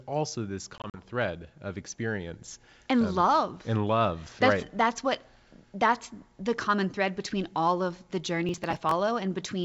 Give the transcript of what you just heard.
also this common thread of experience and um, love and love that's right. that's what that's the common thread between all of the journeys that I follow and between